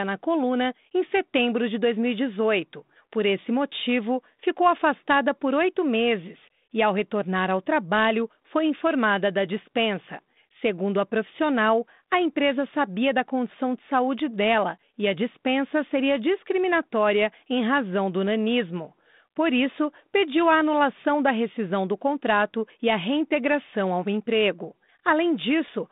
na coluna em setembro de 2018. Por esse motivo, ficou afastada por oito meses e, ao retornar ao trabalho, foi informada da dispensa. Segundo a profissional, a empresa sabia da condição de saúde dela e a dispensa seria discriminatória em razão do nanismo. Por isso, pediu a anulação da rescisão do contrato e a reintegração ao emprego. Além disso,